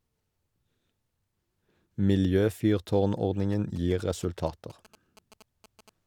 Miljøfyrtårn-ordningen gir resultater.